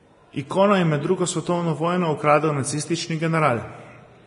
Ikono je med drugo svetovno vojno ukradel nacistični general.